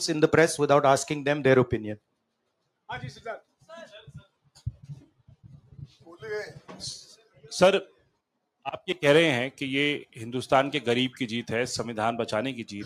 in the press without asking them their opinion. Sir, आप ये कह रहे हैं कि ये हिंदुस्तान के गरीब की जीत है संविधान बचाने की जीत